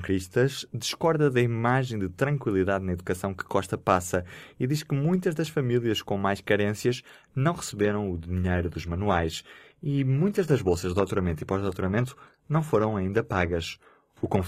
Cristas discorda da imagem de tranquilidade na educação que Costa passa e diz que muitas das famílias com mais carências não receberam o dinheiro dos manuais e muitas das bolsas de doutoramento e pós-doutoramento não foram ainda pagas. O